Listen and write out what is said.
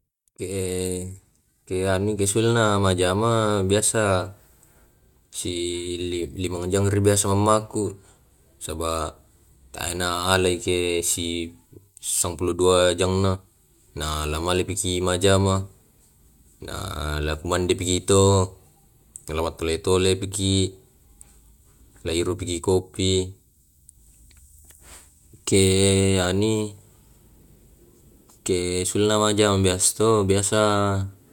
Ke ke anu gesel na majjama biasa si li limang jang ri biasa mammaku, saba teai na alai ke si sampulo dua jangna namaliki majjama, na lao kumande pito, ku lao mattole toleki, lairoki je kopi ke ani ke senna wajang biasa to biasa